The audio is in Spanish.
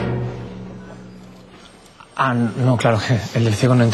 Ah, no, claro, que el del ciego no entra